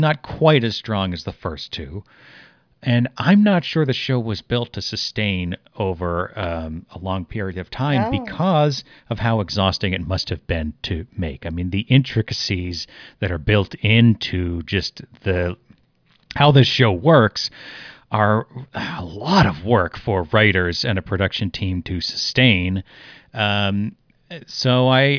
not quite as strong as the first two and I'm not sure the show was built to sustain over um, a long period of time oh. because of how exhausting it must have been to make. I mean, the intricacies that are built into just the how this show works are a lot of work for writers and a production team to sustain. Um, so I